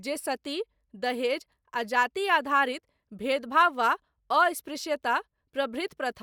जे सती, दहेज आ जाति आधारित भेदभाव वा अस्पृश्यता प्रभृत प्रथा